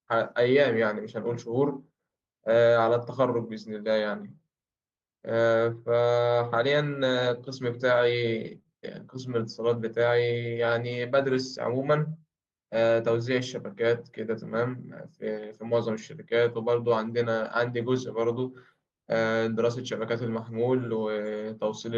ح- أيام يعني مش هنقول شهور أه على التخرج بإذن الله يعني أه فحاليا آه، القسم بتاعي قسم الاتصالات بتاعي يعني بدرس عموما أه توزيع الشبكات كده تمام في, في معظم الشركات وبرضو عندنا عندي جزء برضو آه، دراسة شبكات المحمول وتوصيل